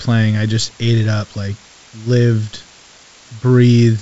playing, I just ate it up, like lived, breathed,